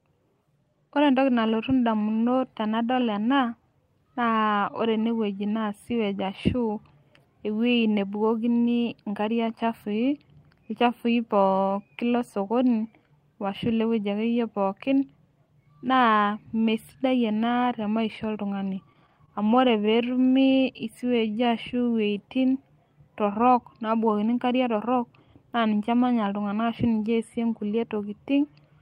Ore entoki nalotu ndamunot tenadol ena naa ore ena naa sewage ashu eweji nebukokini nkariak chafui, lchafui pookin losokoni ashu eweji akeyie pookin ,naa mesidai ena te maisha oltungani. Amu ore pee etumi siwagi ashu wejitin torok nabukukini nkariak torok naaninye emanyata iltunganak ashu ninye eesie nkulie tokiting,